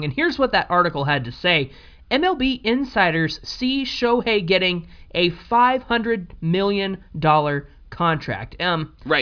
And here's what that article had to say MLB insiders see Shohei getting a $500 million contract. Um, right.